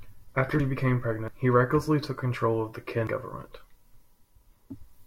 After she became pregnant, he recklessly took control of the Qin government.